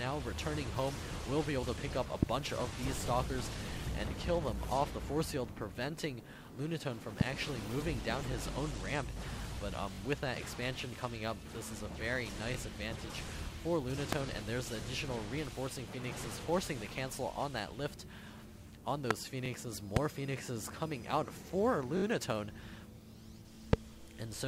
now returning home. Will be able to pick up a bunch of these Stalkers and kill them off the force field, preventing Lunatone from actually moving down his own ramp. But um, with that expansion coming up, this is a very nice advantage for Lunatone, and there's the additional reinforcing Phoenixes forcing the cancel on that lift on those Phoenixes. More Phoenixes coming out for Lunatone. And